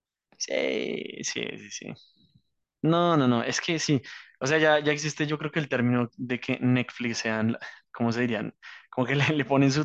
sí, sí, sí, sí. No, no, no, es que sí. O sea, ya, ya existe, yo creo que el término de que Netflix sean, ¿cómo se dirían? Como que le, le ponen su